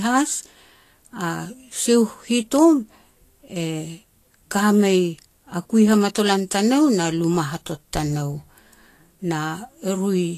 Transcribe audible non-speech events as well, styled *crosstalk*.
has, *hesitation* sia u hitom, e ka mei a kui hamatolon tanou na luma hatot tanou. Na eru i